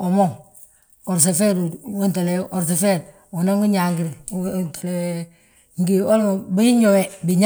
omon, odsafeer, unan wi ñaangir, binyo we, binyaa